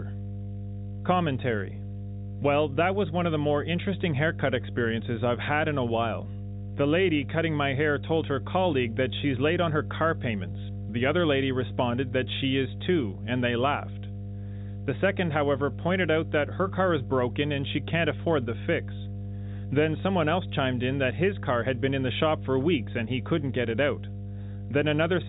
Commentary Well, that was one of the more interesting haircut experiences I've had in a while. The lady cutting my hair told her colleague that she's late on her car payments. The other lady responded that she is too, and they laughed. The second, however, pointed out that her car is broken and she can't afford the fix. Then someone else chimed in that his car had been in the shop for weeks and he couldn't get it out. Then another